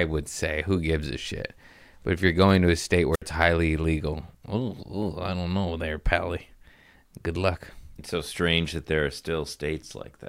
would say, who gives a shit? But if you're going to a state where it's highly illegal, oh, I don't know there, Pally. Good luck. It's so strange that there are still states like that.